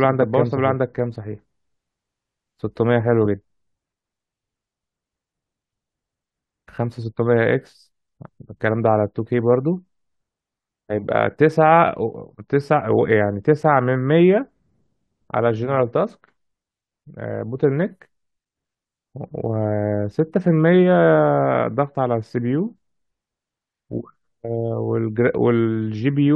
انت الباور سبلاي عندك كام صحيح 600 حلو جدا 5 600 اكس الكلام ده على 2K برضو هيبقى تسعة و- تسعة و- يعني تسعة من مية على الجنرال تاسك بوتل نيك وستة في المية ضغط على السي بي يو والجي بي